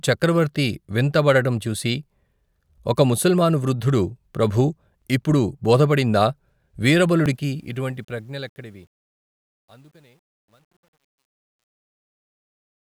చక్రవర్తి వింతపడడం చూసి, ఒక ముసల్మాను వృద్దుడు, ప్రభూ, ఇప్పుడు బోధపడిందా, వీరబలుడికి, ఇటువంటి ప్రజ్ఞ లెక్కడివి, అందుకనే, మంత్రి పదవికి, తాన్సేను తగినవాడని,